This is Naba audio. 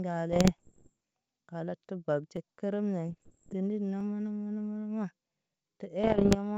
ŋgalɛ. Kalas tu barɟɛt kərən nɛn ti nir na mana mana mana tu ɛr ɲaa